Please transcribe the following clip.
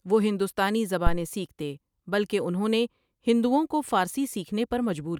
وہ ہندوستانی زبانیں سیکھتے بلکہ انہوں نے ہندوؤں کو فارسی سیکھنے پر مجبور